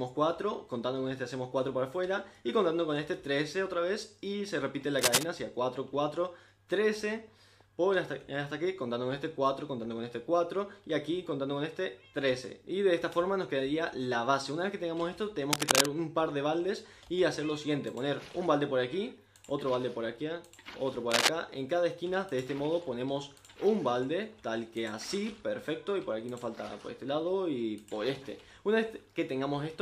4, contando con este hacemos 4 para afuera y contando con este 13 otra vez y se repite la cadena hacia 4, 4, 13 por hasta, hasta que contando con este 4, contando con este 4 y aquí contando con este 13 y de esta forma nos quedaría la base. Una vez que tengamos esto tenemos que traer un par de baldes y hacer lo siguiente, poner un balde por aquí, otro balde por aquí, otro por acá. En cada esquina de este modo ponemos un balde, tal que así, perfecto, y por aquí nos falta por este lado y por este. Una vez que tengamos esto,